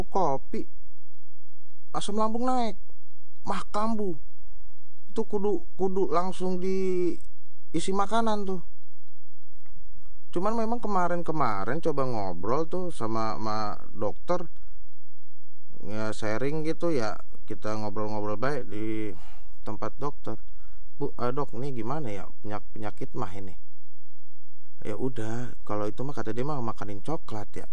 kopi asam lambung naik maag kambuh tu kudu kudu langsung diisi makanan tuh, cuman memang kemarin kemarin coba ngobrol tuh sama ma dokter ya sharing gitu ya kita ngobrol ngobrol bae di tempat dokter, bu ah dok ini gimane ye punya penyakit maag ini, ya udah kalau itu mah kata dia mah makanin coklat ya.